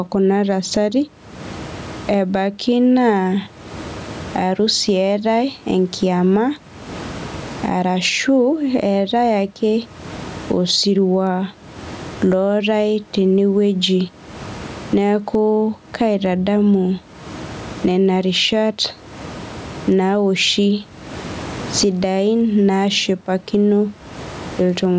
kuna tasati ebaki na arusi etae enkiama, arashu etae ake osirua lotae tene weuji, niaku kaitadamu nena rishat naoshi isidain nashipakino